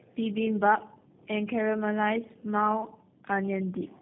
Bibimbap and Caramelized Maui Onion Dip